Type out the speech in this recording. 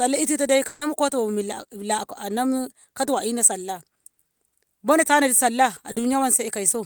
sallah itito de konam katwa lako Aman katwa a Ina sallah goni ganadi sallah a duniya wanse yo kaiso